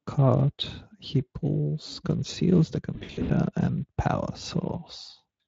cart he pulls conceals the computer and power source.